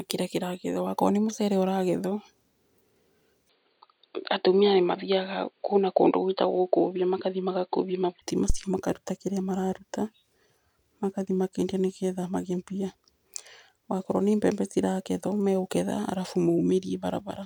kĩrĩa kĩragethwo, wakorwo nĩ mũcere ũragethwo, atumia nĩmathiaga kũu kũndũ gũĩtagwo Ngũbiũ, magathiĩ magakũbia mahuti macio makaruta kĩrĩa mararuta, magathiĩ makendia nĩgetha magĩe mbia. Wakorwo nĩ mbembe ciragetha, mekũgetha arabu maumĩrie barabara,